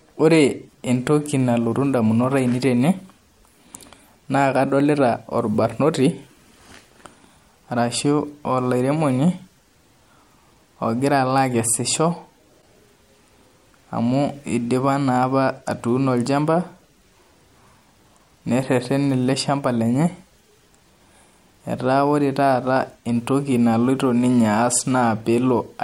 Ore entoki nalotu ndamunot ainei tene na kadolta orbarnoti ashu olaremoni ogira alo akesisho amu eidipa naapa atuuno olchamba nereten eleshamba lenye ata duo ore entoki naasita ninye na pelo